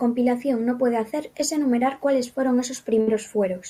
compilación no hace es enumerar cuales fueron esos primeros fueros.